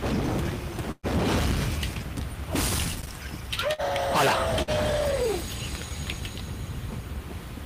Hola.